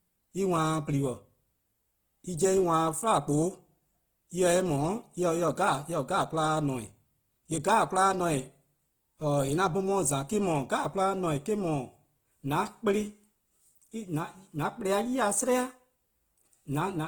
en wan-dih plobo:, en 'jeh en wan-dih 'flaa: :hpuhbuh', eh :se en :mor :eh :se 'kmo 'jeh-' :ne-eh, :yee' 'kmo 'jeh-a :ne-eh, 'an 'bhorn :on 'ye-a :za eh-: 'dhu, 'kmo 'jeh-a :ne-eh eh-: 'dhu :an kplen :an kplen-a 'yi 'sleh-eh:,